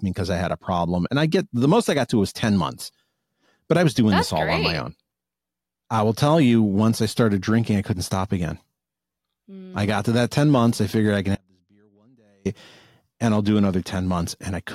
because I had a problem. And I get the most I got to was 10 months, but I was doing that's this all great. on my own. I will tell you, once I started drinking, I couldn't stop again. Mm. I got to that 10 months. I figured I can and I'll do another 10 months. And I